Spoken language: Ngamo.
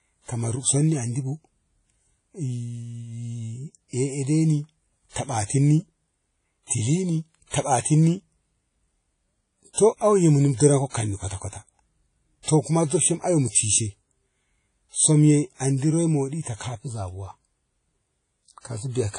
Tamo russanni handi bu eh eh deini taɓa tinni tili ni taɓa tinni to auyo munin diran kan ni kwata kwata to kuma anni tishe som yye andi roi moɗi ta kafi zabuwa tasi biya